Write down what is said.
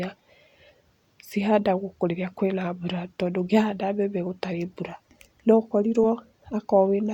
cihandagwo kũrĩa kwĩna mbura, tondũ ndũngĩhanda mbembe gũtarĩ mbura, no ũkorirwo akorwo wĩna